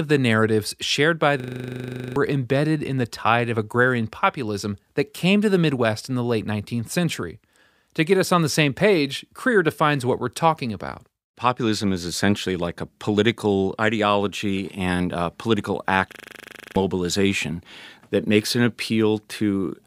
of the narratives shared by were embedded in the tide of agrarian populism that came to the Midwest in the late 19th century. To get us on the same page, Krier defines what we're talking about. Populism is essentially like a political ideology and political action, mobilization that makes an appeal to